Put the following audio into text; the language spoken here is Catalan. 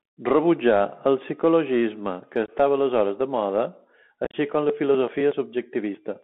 Rebutjà el psicologisme, que estava aleshores de mode, així com la filosofia subjectivista.